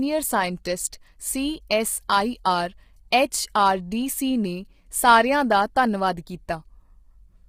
Scientist, CSIR HRDC ਨੇ ਸਾਰਿਆਂ ਦਾ ਧੰਨਵਾਦ ਕੀਤਾ।